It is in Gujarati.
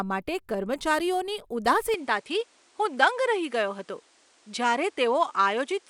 માટે કર્મચારીઓની ઉદાસીનતાથી હું દંગ રહી ગયો હતો જ્યારે તેઓ આયોજિત